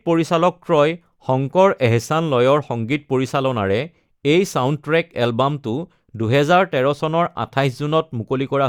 পৰিচালকত্ৰয় শংকৰ-এহছান-লয়ৰ সংগীত পৰিচালনাৰে এই ছাউণ্ডট্ৰেক এলবামটো ২০১৩ চনৰ ২৮ জুনত মুকলি কৰা